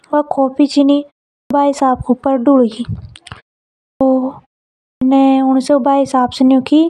कॉफी धुल गई। मैंने उन भाईसाहब से की